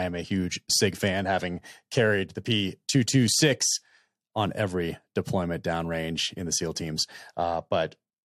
am a huge SIG fan, having carried the P226 on every deployment downrange in the SEAL teams. Uh, but